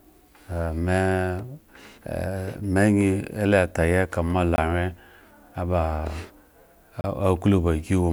ah me me angyi ela tayi ka mo olawyen ba aklu ba gi